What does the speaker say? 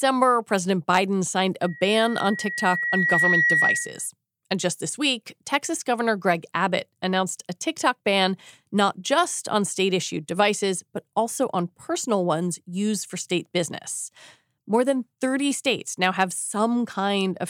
December, President Biden signed a ban on TikTok on government devices. And just this week, Texas Governor Greg Abbott announced a TikTok ban not just on state issued devices, but also on personal ones used for state business. More than 30 states now have some kind of